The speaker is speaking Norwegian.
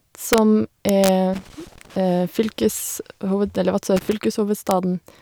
som er fylkeshoved eller Vadsø er fylkeshovedstaden